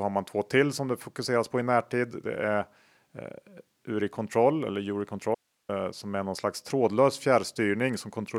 har man två till som det fokuseras på i närtid. Det är eh, Uricontrol eller Uricontrol som är någon slags trådlös fjärrstyrning som